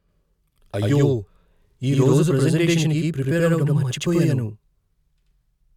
అయ్యో! ఈరోజు ప్రెజెంటేషన్కి ప్రిపేర్ అవ్వడం మర్చిపోయాను.